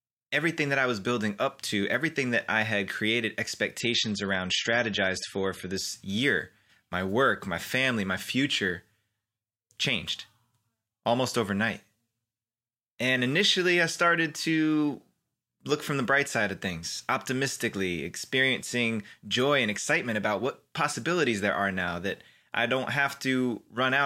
everything that I was building up to, everything that I had created expectations around, strategized for for this year, my work, my family, my future changed almost overnight. And initially, I started to look from the bright side of things, optimistically, experiencing joy and excitement about what possibilities there are now that I don't have to run out